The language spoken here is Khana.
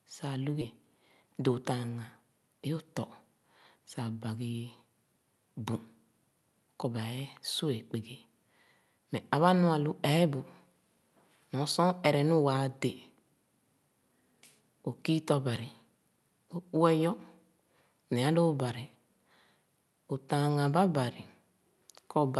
sah lughi dōō taaghān éo tɔ sah baghi bün sah kɔ ba é su’é kpungi. Meh aba nu alu eebu kɔ sor ō ere nu waa dē, ō ku tɔ-bari, ō uweyɔ neh àlōō bari, ō taaghān ba bari kɔ